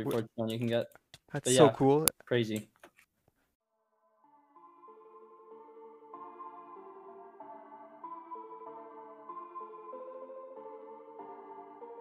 reforged stone you can get. That's yeah, so cool. Crazy.